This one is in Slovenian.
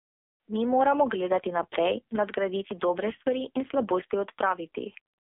Mi moramo gledati naprej, nadgraditi dobre stvari in slabosti odpraviti.